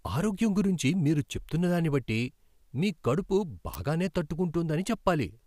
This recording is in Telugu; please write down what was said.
ఆరోగ్యం గురించి మీరు చెప్తున్న దాన్ని బట్టి మీ కడుపు బాగానే తట్టుకుంటోందని చెప్పాలి.